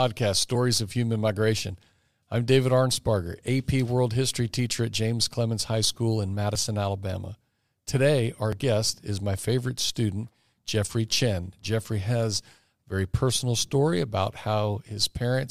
Podcast Stories of Human Migration. I'm David Arnsparger, AP World History teacher at James Clemens High School in Madison, Alabama. Today, our guest is my favorite student, Jeffery Chen. Jeffery has a very personal story about how his parents